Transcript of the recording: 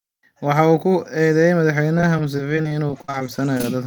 Waxa uu ku eedeeyay Madaxweyne Muuseveni in uu ka cabsanayo